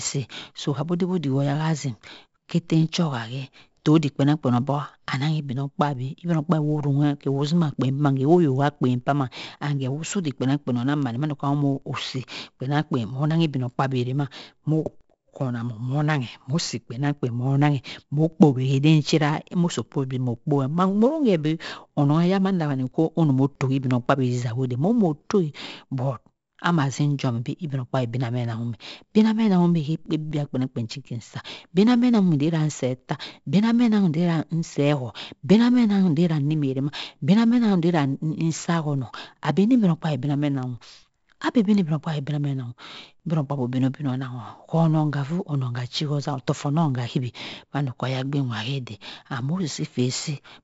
say soh abo oddila ohya ho zim keh tem cho ha hay tay iddik kpenangkpen oboh anonghi igbi mogkpaabi. igbimogkpaabi woh roungaha keh zima akpien saman keh oh soh ddik kpenamkpen onang mane mando amoh si kpenangkpe moh naghi igbimogkpaabi erima moh khonemong moh nanghe kpowi eden cha moh suppose okpoweh mhan ronghe bi onongheyah wani omoh moh toh igbimogkpaabi ezizi yah hodey moh moh toeh but amah zin jom bi igbimogkpaabi binahmeh anang-humeh binahmeh kah bibia kpen-nki sah binahmeh inza seh hurt binamhe nanghum nzia rimewirima bona meh anonghum nzia sahornong igbimokpa-abi bina meh nangham abeh bani igbimo-gkpaabi igbimogkpabi obinah onangho onong ha vu onong ha chi ozong otohk funong ha hiqi mhando ho yagbinwa heday and moh si si phe si